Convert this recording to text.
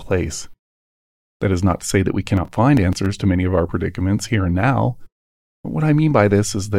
place. That is not to say that we cannot find answers to many of our predicaments here and now. But what I mean by this is that